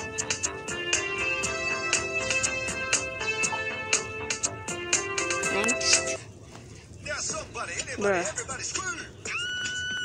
Next. Bro.